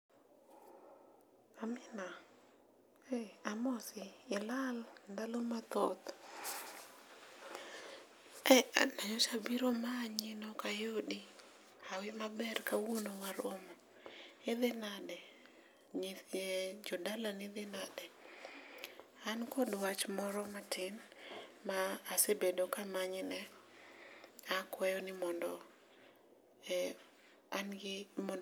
Amina e amosi? ilal ndalo mathoth? nyocha biro manyi noka yudo hawi maber kawuono waromo, idhi nade? nyithi jodalani dhi nade ? An kod wach moro matin ma asebedo kamanyi ne akwayo ni mondo e an gi mondo